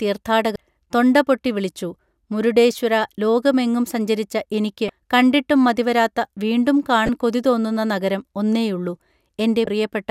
തീർത്ഥാടകർ തൊണ്ടപൊട്ടി വിളിച്ചു മുരുഡേശ്വരാ ലോകമെങ്ങും സഞ്ചരിച്ച എനിക്ക് കണ്ടിട്ടും മതിവരാത്ത വീണ്ടും കാണാൻ കൊതിതോന്നുന്ന നഗരം ഒന്നേയുള്ളൂ എന്റെ പ്രിയപ്പെട്ട